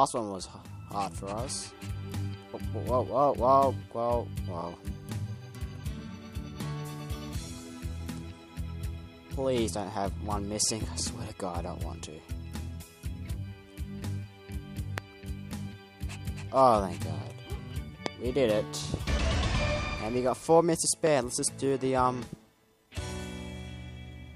one was hard for us. Whoa, whoa, whoa, whoa, whoa. Please don't have one missing. I swear to God, I don't want to. Oh, thank God. We did it. And we got four minutes to spare. Let's just do the, um,